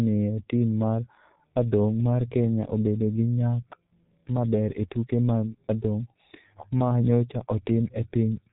osemiyo tim mar adhong' mar Kenya obedo gi nyak maber e tuke mag adhong' ma nyocha otim e piny